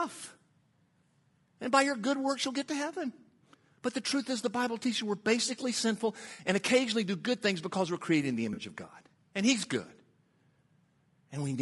enough. And by your good works, you'll get to heaven. But the truth is, the Bible teaches we're basically sinful and occasionally do good things because we're created in the image of God. And He's good. And we